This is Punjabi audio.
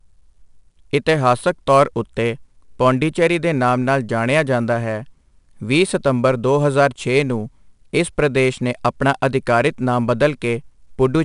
ਇਤਿਹਾਸਕ ਤੌਰ ਉੱਤੇ ਪਾਂਡੀਚੇਰੀ ਦੇ ਨਾਮ ਨਾਲ ਜਾਣਿਆ ਜਾਂਦਾ ਹੈ, ਵੀਹ ਸਤੰਬਰ ਦੋ ਹਜ਼ਾਰ ਛੇ ਨੂੰ ਇਸ ਪ੍ਰਦੇਸ਼ ਨੇ ਆਪਣਾ ਅਧਿਕਾਰਤ ਨਾਮ ਬਦਲ ਕੇ ਪੁਡੁਚੇਰੀ